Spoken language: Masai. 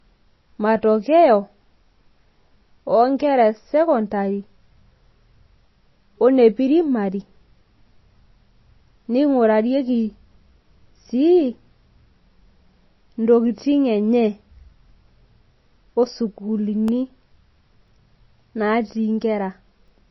matokeo oo nkera e sekontari o ne pirimari, ning'uarieki sii ntokitin enye o sukuuluni natii nkera.